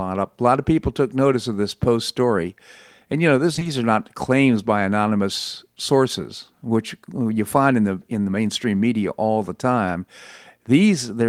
on. A lot of people took notice of this Post story. And you know, this, these are not claims by anonymous sources, which you find in the in the mainstream media all the time. These there's